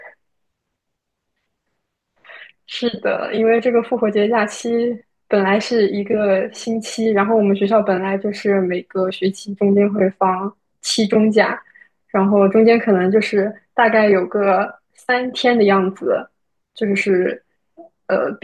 是的，因为这个复活节假期本来是一个星期，然后我们学校本来就是每个学期中间会放期中假，然后中间可能就是大概有个三天的样子，就是呃